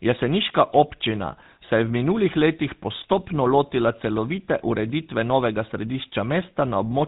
Jeseniška občina se je v minulih letih postopno lotila celovite ureditve novega središča mesta na